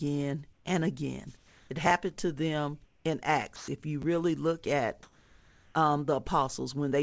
again and again. It happened to them in Acts. If you really look at um, the apostles when they